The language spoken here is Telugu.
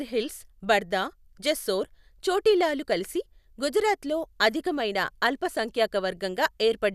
హిల్స్, బర్దా, జెస్సోర్, చోటిలాలు కలిసి గుజరాత్లో అధికమైన అల్పసంఖ్యాకవర్గంగా